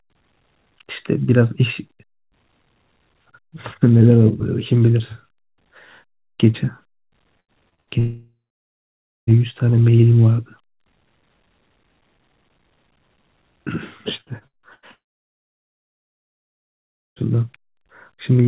İşte biraz iş neler oldu kim bilir. Geçen, 100 tane mailim vardı. İşte açımdan. Şimdi